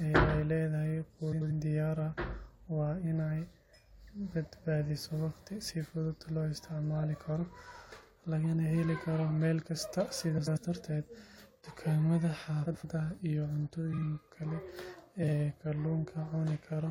ee ay leedahay quudin diyaar ah waa in ay badbaadiso waqti, si fudud loo isticmaali karo, lagana heli karo meel kasta. Sidaas darteed, dukaamada xaafadda iyo cuntooyinka kale ee uu kalluunka cuni karo